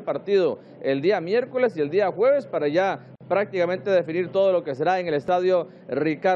partido, el día miércoles y el día jueves para ya prácticamente definir todo lo que será en el estadio Ricardo